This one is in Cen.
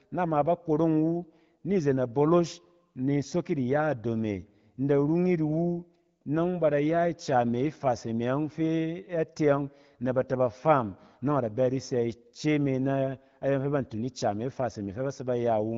et mizzen abolish ni in sok yit iya adom e, in da rung yit iwu, ne bay a ka me ifas yɔng fi ite yɔng na ba te ba fam nɔng a da be a di se ice me ayɔng fi ni